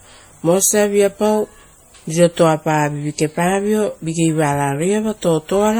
Vosia viapau rirotoapa avivikepavio vigei vararoiava totoara,